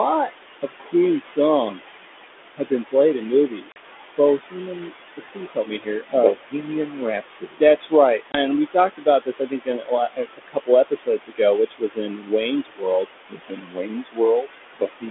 of Queen's songs have been played in movies. Bohemian, uh, please help me here. Uh, Bohemian Rhapsody. That's right. And we talked about this, I think, then a, a couple episodes ago, which was in Wayne's World. Was in Wayne's World, Bohemian